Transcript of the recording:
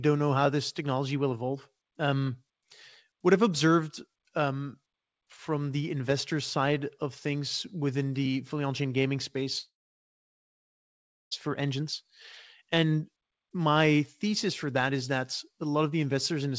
don't know how this technology will evolve. Um, what I've observed um, from the investor side of things within the fully on-chain gaming space for engines. And my thesis for that is that a lot of the investors in the